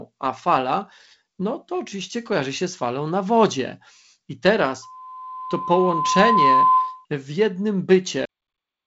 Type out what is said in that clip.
a fala, no to oczywiście kojarzy się z falą na wodzie. I teraz to połączenie w jednym bycie malutkiego